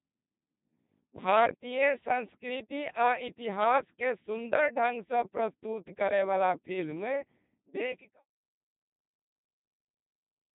भारतीय संस्कृति आ इतिहासकेँ सुन्दर ढंग सँ प्रस्तुत करयवला फिल्म देखि कऽ हमरा खुशी भेल।